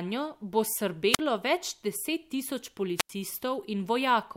bo srbelo več deset tisoč policistov in vojakov.